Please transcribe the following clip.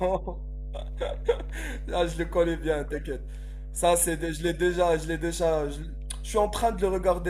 Ah, je le connais bien, t'inquiète. Ça, c'est, dé- je l'ai déjà, je l'ai déjà, je, je suis en train de le regarder